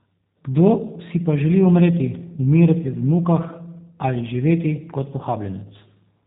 Kdo si pa želi umreti, umirati v mukah ali živeti kot pohabljenec?